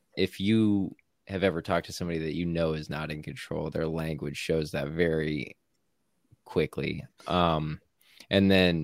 if you have ever talked to somebody that you know is not in control, their language shows that very quickly. Um, and then